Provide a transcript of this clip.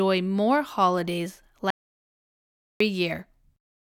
more holidays like year.